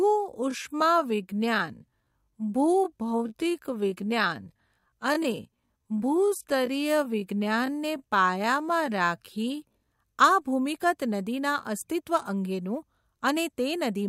ભૂ ઉષ્મા વિજ્ઞાન, ભૂ ભૌતિક વિજ્ઞાન અને ભૂસ્તરીય વિજ્ઞાનને પાયામાં રાખી, આ ભૂમિગત નદીના અસ્તિત્ત્વ અંગેનું, અને તે નદીમાં